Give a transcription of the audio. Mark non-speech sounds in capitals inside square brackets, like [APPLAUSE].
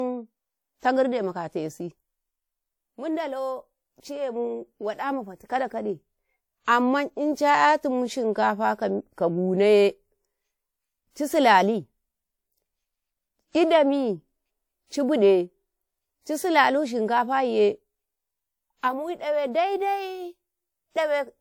tagarbe makata 'yasi mudallo ci'yemu waɗa ma fati kaɗa-kaɗe ammanan inca 'yatum shinkafa ka [HESITATION] gunoye cisilali, idan mi cibide ci silalu shinkafaye amuyi ɗawe dai-dai